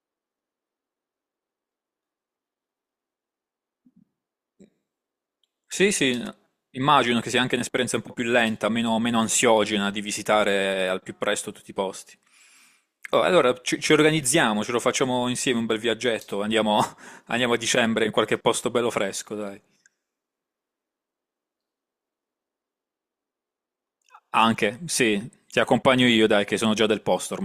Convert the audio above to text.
Sì, sì, immagino che sia anche un'esperienza un po' più lenta, meno, meno ansiogena di visitare al più presto tutti i posti. Oh, allora, ci, ci organizziamo, ce lo facciamo insieme un bel viaggetto, andiamo, andiamo a dicembre in qualche posto bello fresco, dai. Anche, sì, ti accompagno io, dai, che sono già del posto